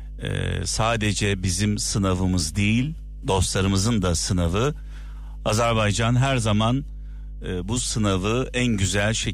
e, sadece bizim sınavımız değil dostlarımızın da sınavı. Azerbaycan her zaman e, bu sınavı en güzel